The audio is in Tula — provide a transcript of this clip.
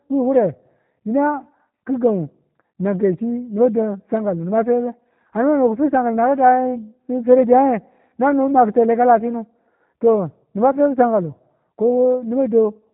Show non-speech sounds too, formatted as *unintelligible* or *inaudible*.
ngu wure yinu nga nake chi niba dau sankallu niba febe *unintelligible* kano ni̱bu ki̱ fe sankalu yi̱nang nangku ferediyan nge niba no ma ki̱tele ka fino to nubu a febu sankallu ko